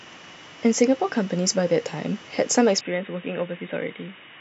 and Singapore companies by that time had some experience working overseas already